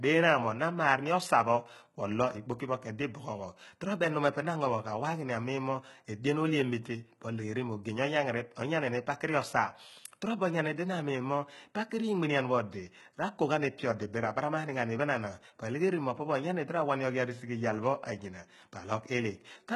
amaar ri osa pho oui ikpoki pho kuedi iboghọ ghọ tro bo enuum mo epe na ango bo kawaagini amiin mo edien oolhe emitee polegheri mo ogey onyani ni pakiri osa tro bo onyani di na a miin mo pakiri inmeenian pho r'ako ghan ioe odi bin ra baraam ghan ni iphen anapo alegheri mo opo pho onyanidi rawaa ghan oghiarisighi pho iyaal pho an yina po aloogh eeligh ka